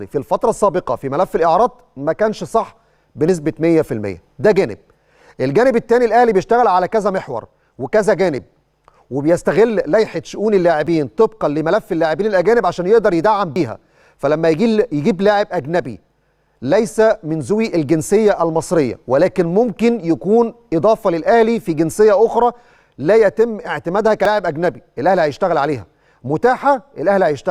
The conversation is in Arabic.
في الفتره السابقه في ملف الاعارات ما كانش صح بنسبه 100% ده جانب الجانب الثاني الاهلي بيشتغل على كذا محور وكذا جانب وبيستغل لائحه شؤون اللاعبين طبقا لملف اللاعبين الاجانب عشان يقدر يدعم بيها فلما يجي يجيب لاعب اجنبي ليس من ذوي الجنسية المصرية ولكن ممكن يكون إضافة للأهلي في جنسية أخرى لا يتم اعتمادها كلاعب أجنبي الأهلي هيشتغل عليها متاحة الأهلي هيشتغل